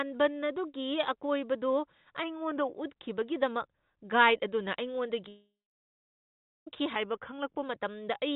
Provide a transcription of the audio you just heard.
ꯂꯥꯟꯕꯟ ꯑꯗꯨꯒꯤ ꯑꯀꯣꯏꯕꯗꯨ ꯑꯩꯉꯣꯟꯗ ꯎꯠꯈꯤꯕꯒꯤꯗꯃꯛ ꯒꯥꯏꯗ ꯑꯗꯨꯅ ꯑꯩꯉꯣꯟꯗꯒꯤ ꯂꯧꯈꯤ ꯍꯥꯏꯕ ꯈꯪꯂꯛꯄ ꯃꯇꯝꯗ ꯑꯩ